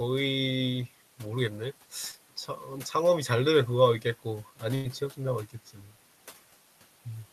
거의 모르겠네. 창, 창업이 잘 되면 그거 하고 있겠고 아니면 취업 준비하고 있겠지 뭐.